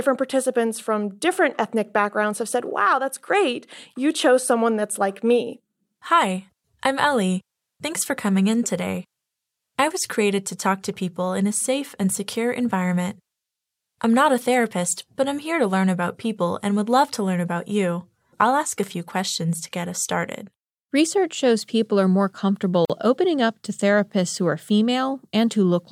different participants from different ethnic backgrounds have said, Wow, that's great. You chose someone that's like me. Hi, I'm Ellie. Thanks for coming in today. I was created to talk to people in a safe and secure environment. I'm not a therapist, but I'm here to learn about people and would love to learn about you. I'll ask a few questions to get us started. Research shows people are more comfortable opening up to therapists who are female and who look